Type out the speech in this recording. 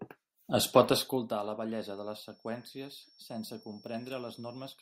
Es pot escoltar la bellesa de les seqüències sense comprendre les normes